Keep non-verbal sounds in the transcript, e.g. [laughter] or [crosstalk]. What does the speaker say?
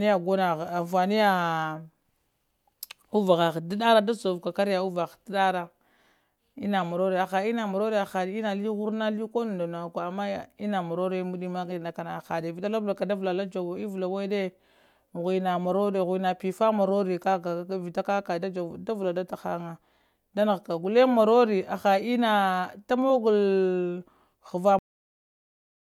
gonaha anfaniya [hesitation] uvaha ha ɗaɗara ɗa javvka kariya uvaha ɗarraha enna marori aha enna li warrna li koh nda nuwo kam yadd kam enna marori tadmaɗi makkani ɗakkana ahade vita lablablaka da valla allah jawwo awed villa weɗɗe ghiwina marori ghiwina phiffa marori kavikaka da vakadata da nahgaka gullen marori aha enna tamugal thadaval